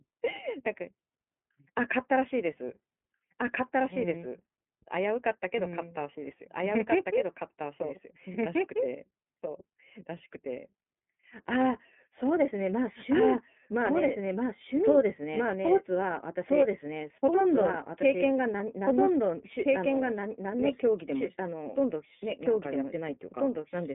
なんか、あ、勝ったらしいです。うん。危うかったけど勝ったらしいですよ。そうらしくて。ああ、そうですね。まあ趣味、まあね、そうですね。スポーツは私、ほとんど経験が何、何のし、し、あの、ね、競技でもほとんどし